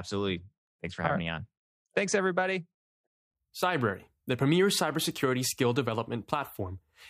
absolutely. Thanks for having right. me on. Thanks, everybody. Cybrary, the premier cybersecurity skill development platform,